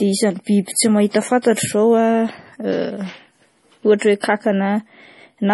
de isan'ny biby tsy mahita fantatro zao ah ohatra hoe kankana na